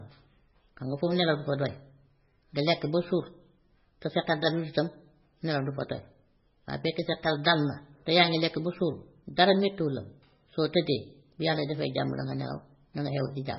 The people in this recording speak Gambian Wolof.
xam nga foofu nelaw du fa doy. Di lekk ba suur te sa xel dalut itam nelaw du fa doy, waaye su fekkee sa xel dal na te yaa ngi lekk ba suur dara mettiwua soo tëddee bu yàlla defee jàmm danga nelaw danga xeewu ci jàmm.